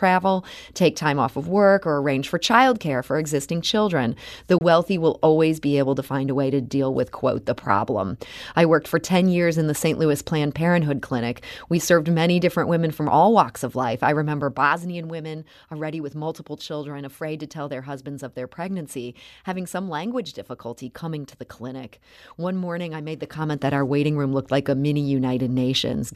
travel, take time off of work, or arrange for childcare for existing children. The wealthy will always be able to find a way to deal with, quote, the problem. I worked for 10 years in the St. Louis Planned Parenthood Clinic. We served many different women from all walks of life. I remember Bosnian women already with multiple children, afraid to tell their husbands of their pregnancy, having some language difficulty coming to the clinic. One morning, I made the comment that our waiting room looked like a mini United Nations,